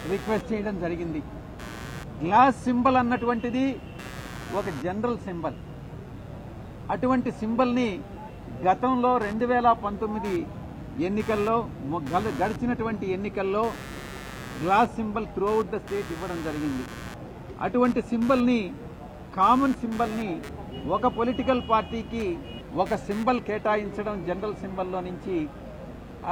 request చేయడం జరిగింది glass symbol అన్నటువంటిది ఒక జనరల్ సింబల్ అటువంటి సింబల్ని గతంలో రెండు వేల పంతొమ్మిది ఎన్నికల్లో గడిచినటువంటి ఎన్నికల్లో glass symbol throughout the state ఇవ్వడం జరిగింది అటువంటి సింబల్ని కామన్ సింబల్ని ఒక పొలిటికల్ పార్టీకి ఒక సింబల్ కేటాయించడం జనరల్ సింబల్లో నుంచి